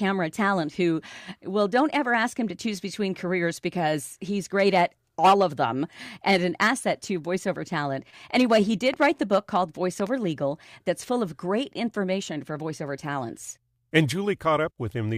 camera talent who, well, don't ever ask him to choose between careers because he's great at all of them and an asset to voiceover talent. Anyway, he did write the book called Voiceover Legal that's full of great information for voiceover talents. And Julie caught up with him the